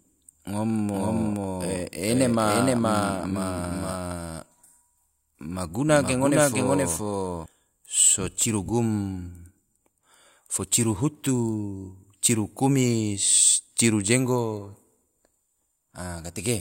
ngom mo ene ma guna ge ngone fo so ciru gum, fo ciru hutu, ciru kumis, ciru jenggot. a gatege